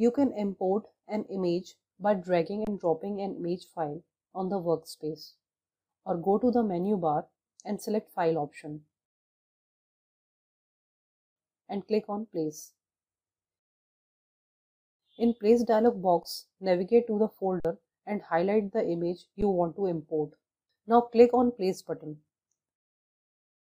You can import an image by dragging and dropping an image file on the workspace or go to the menu bar and select file option and click on place. In place dialog box, navigate to the folder and highlight the image you want to import. Now click on place button.